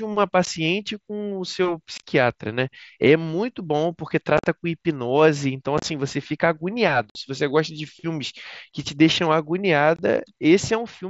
uma paciente com o seu psiquiatra, né? É muito bom porque trata com hipnose, então assim, você fica agoniado. Se você gosta de filmes que te deixam agoniada, esse é um filme